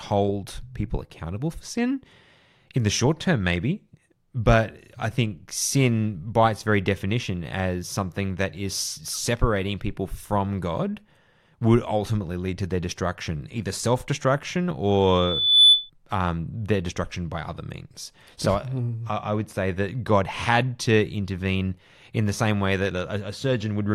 hold people accountable for sin in the short term maybe, but I think sin by its very definition as something that is separating people from God would ultimately lead to their destruction, either self-destruction or um, their destruction by other means. So mm-hmm. I, I, would say that God had to intervene in the same way that a, a surgeon would